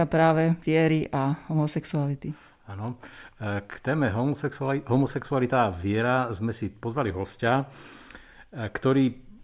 práve viery a homosexuality. Áno. E, k téme homosexualita a viera sme si pozvali hostia, e, ktorý,